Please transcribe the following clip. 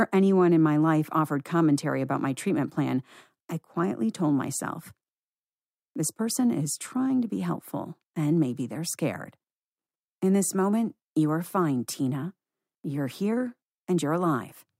anyone in my life offered commentary about my treatment plan, I quietly told myself, this person is trying to be helpful, and maybe they're scared. In this moment, you are fine, Tina. You're here and you're alive.